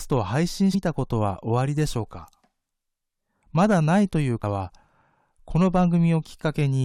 ストを配信しみたことはおありでしょうかまだないという方は、この番組をきっかけに、